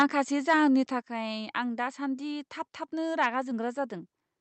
माखासे जाहोननि थाखाय, आं दासान्दि थाब थाबनो रागा जोंग्रा जादों